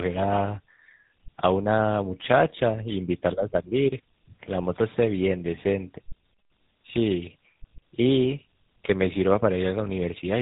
a, a una muchacha e invitarla a salir, que la moto esté bien, decente, sí, y que me sirva para ir a la universidad